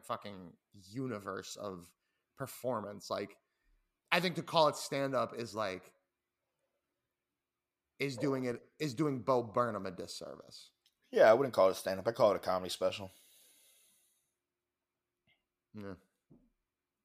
fucking universe of performance. Like, I think to call it stand up is like is doing it is doing Bo Burnham a disservice. Yeah, I wouldn't call it stand up. I call it a comedy special. Yeah.